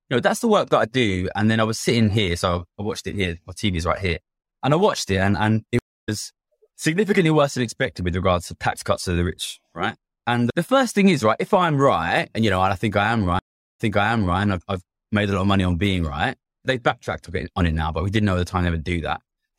you know, that's the work that I do. And then I was sitting here. So I watched it here. My TV's right here. And I watched it and, and it was significantly worse than expected with regards to tax cuts to the rich, right? And the first thing is, right, if I'm right, and you know, I think I am right, and I've, I've made a lot of money on being right, they've backtracked on it now, but we didn't know at the time they would do that.